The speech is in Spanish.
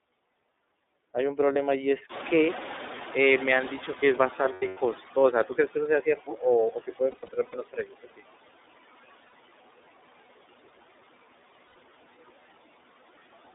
Hay un problema y es que eh, me han dicho que es bastante costosa. ¿Tú crees que eso sea cierto? ¿O, o que puedo encontrar buenos precios? ¿Tú qué dices?